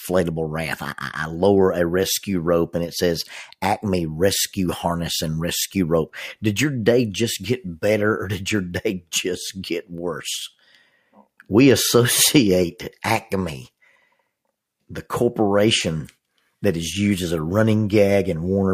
Inflatable Raft. I, I, lower a rescue rope, and it says Acme Rescue Harness and Rescue Rope. Did your day just get better, or did your day just get worse? We associate Acme, the corporation that is used as a running gag in Warner